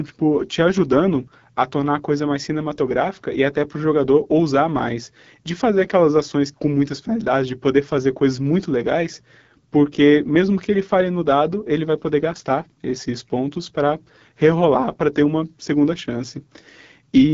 tipo te ajudando a tornar a coisa mais cinematográfica e até para o jogador ousar mais, de fazer aquelas ações com muitas penalidades, de poder fazer coisas muito legais, porque mesmo que ele falhe no dado, ele vai poder gastar esses pontos para rerolar para ter uma segunda chance.